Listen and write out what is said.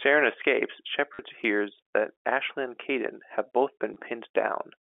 Saren escapes, Shepard hears that Ashley and Kaidan have both been pinned down.